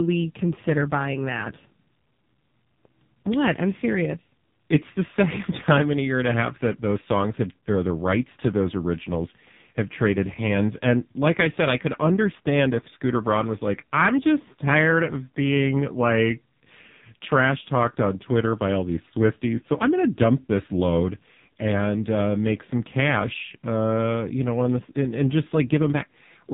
consider buying that. What? I'm serious. It's the second time in a year and a half that those songs have, or the rights to those originals have traded hands. And like I said, I could understand if Scooter Braun was like, I'm just tired of being like trash talked on Twitter by all these Swifties. So I'm going to dump this load and uh, make some cash, uh, you know, on the and, and, just like give them back or